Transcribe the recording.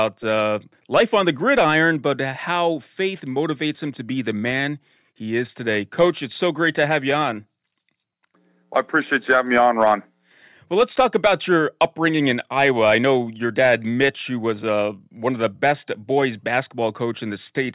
about uh, life on the gridiron, but how faith motivates him to be the man he is today. Coach, it's so great to have you on. I appreciate you having me on, Ron. Well, let's talk about your upbringing in Iowa. I know your dad, Mitch, who was uh, one of the best boys basketball coach in the state's